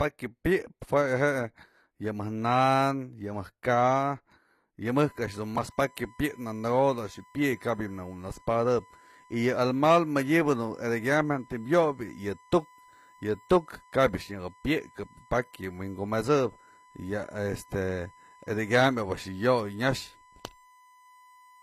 pakya pyëpë jue je, yë mëjk na'an, yë mëjk ka'a, yë mëjk a'ax dun mas pakya pyëpë, në nëkodë a'ax yë pyëyi'ik, kap yë nëkë naxpadëp y yë almal mëdyëbë du edekyam jantëm yo'opë yë tu'uk, yë tu'uk kap yë nyaka pyëkëp pakya yë wi'inkumet'sëp yë este edekyam a'ax yë yobë yo'oy nyax.